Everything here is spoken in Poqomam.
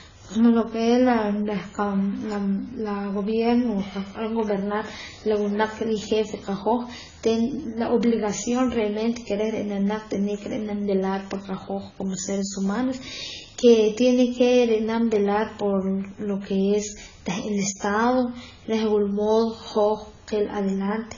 Como lo ke es la reh qa laa la gobierno qah rub'an gobernar la wunaq ke rijefe qahoj tene la obligación realmente ke reh ra'nam naq tinia que ra'nam velar por qahoj como seres humanos kee tiene ke ri'nam velar por lo ke es reh el estado reh wulmood hoj qila adelante